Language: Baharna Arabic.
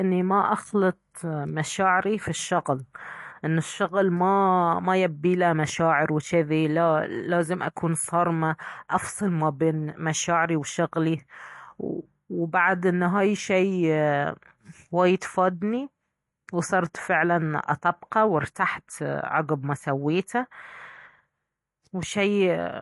اني ما اخلط مشاعري في الشغل، ان الشغل ما يبيله مشاعر وجذي لا لازم اكون صارمة افصل ما بين مشاعري وشغلي وبعد انه هاي شي وايد فادني وصرت فعلا اطبقه وارتحت عقب ما سويته شي